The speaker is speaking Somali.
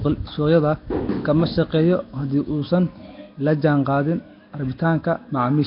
suuqyada kama shaqeeyo haddii uusan la jaanqaadin rabitaanka macaamiisha.